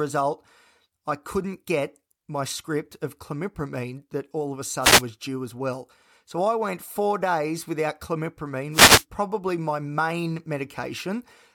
result, I couldn't get my script of clomipramine that all of a sudden was due as well. So I went four days without clomipramine, which is probably my main medication,